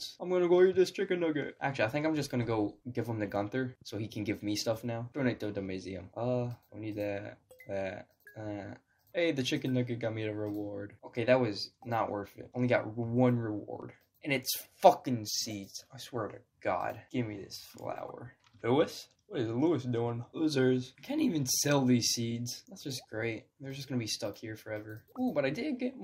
I'm gonna go eat this chicken nugget. Actually, I think I'm just gonna go give him the Gunther so he can give me stuff now. Donate to the museum. Uh, we need that, that, uh. Hey, the chicken nugget got me a reward. Okay, that was not worth it. Only got one reward. And it's fucking seeds. I swear to God. Give me this flower. Lewis? What is Lewis doing? Losers. I can't even sell these seeds. That's just great. They're just gonna be stuck here forever. Ooh, but I did get